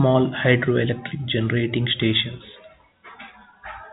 small hydroelectric generating stations.